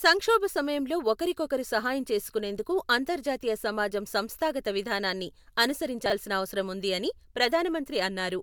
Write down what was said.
సంక్షోభ సమయంలో ఒకరికొకరు సహాయం చేసుకునేందుకు అంతర్జాతీయ సమాజం సంస్థాగత విధానాన్ని అనుసరించాల్సిన అవసరం ఉంది అని ప్రధానమంత్రి అన్నారు.